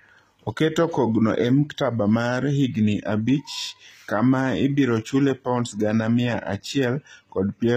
Okedo kogno e mkataba mar higni abich kama ibiro chule paunds gana mia achiel kod piero